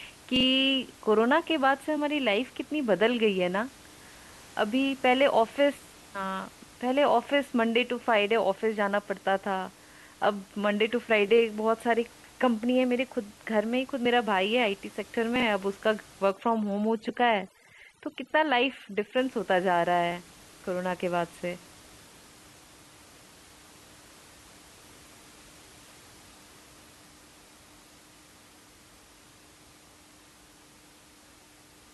कि कोरोना के बाद से हमारी लाइफ कितनी बदल गई है ना अभी पहले ऑफिस हाँ पहले office Monday to Friday office जाना पड़ता था अब मंडे टू फ्राइडे बहुत सारी कंपनी है मेरे खुद घर में ही खुद मेरा भाई है आईटी सेक्टर में अब उसका वर्क फ्रॉम होम हो चुका है तो कितना लाइफ डिफरेंस होता जा रहा है कोरोना के बाद से